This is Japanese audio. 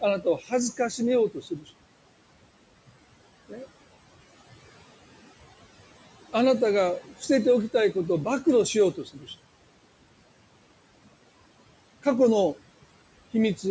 あなたを恥ずかしめようとする人。ね、あなたが伏せておきたいことを暴露しようとする人。過去の秘密